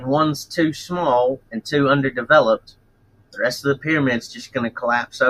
one's too small and too underdeveloped, the rest of the pyramid's just going to collapse